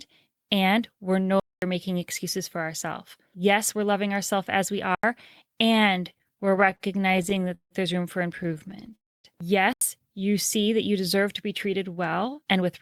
and we're no making excuses for ourselves. Yes, we're loving ourselves as we are and we're recognizing that there's room for improvement. Yes, you see that you deserve to be treated well and with